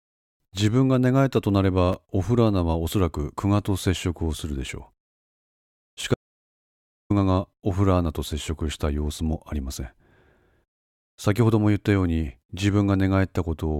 自分が願えたとなれば、オフラーナはおそらく久我と接触をするでしょう。しか我がオフラーナと接触した様子もありません。先ほども言ったように自分が寝返ったことを